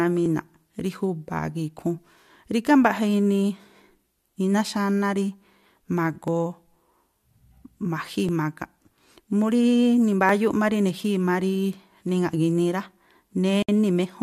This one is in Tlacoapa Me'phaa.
e̱ni̱thanamina̱ꞌ rí júba̱a gii̱ ikhúún. Rígá mbaꞌja inii iná xáná rí ma̱goo ma̱jíi̱ ma̱ga̱nꞌ. Mú rííí nimbáyú mbá rí ne̱jíi̱ má rííí niŋa̱ꞌ ginii rá, jnéni̱méjúnꞌ